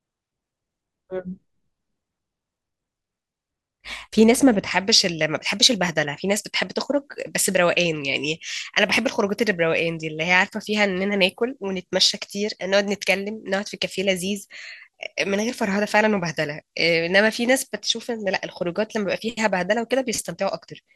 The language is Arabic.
في ناس ما بتحبش ال... ما بتحبش البهدله في ناس بتحب تخرج بس بروقان يعني انا بحب الخروجات اللي بروقان دي اللي هي عارفه فيها اننا ناكل ونتمشى كتير نقعد نتكلم نقعد في كافيه لذيذ من غير فرهده فعلا وبهدله إيه، انما في ناس بتشوف ان لا الخروجات لما بيبقى فيها بهدله وكده بيستمتعوا اكتر